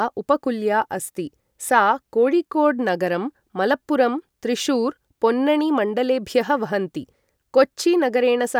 उपकुल्या अस्ति, सा कोयिकोड् नगरं, मलप्पुरम् त्रिशूर् पोन्नणी मण्डलेभ्यः वहन्ती, कोच्चि नगरेण